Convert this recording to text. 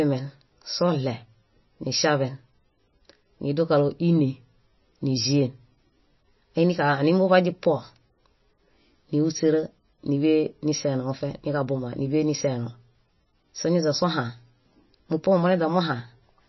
nifimen, soɭe niŝaḃen, nidukaɭo ínee níĵien. Inikaɭo aniḃaźipuo, níhusera níḃe niseeno mofe, niġabuma níḃe niseeno. Soñaźsohã, mupuomo moñaźamohã